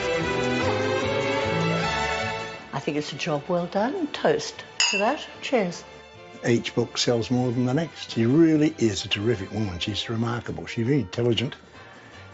I think it's a job well done. Toast to that. Cheers. Each book sells more than the next. She really is a terrific woman. She's remarkable. She's very intelligent